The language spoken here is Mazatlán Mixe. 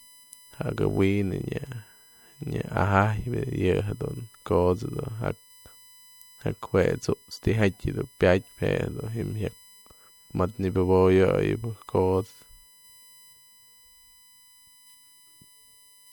ja'aka wi'in yë nya aja'ajë yë jedun ko'ts jedun ja'ak ja'ak jue t'su'up ti'ijat du pyatpë jia'ak mëd në bëboyoyëp ko'ots.